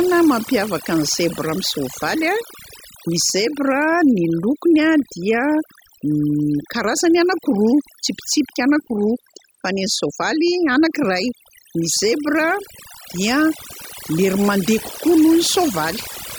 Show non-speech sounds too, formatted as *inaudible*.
mampiavaka ny zebra amin'ny soavaly a: ny zebra ny lokony a dia *hesitation* karazany anankiroa, tsipitsipika anankiroa, fa ny an'ny soavaly anankiray; ny zebra dia miery mandeha kokoa noho ny soavaly.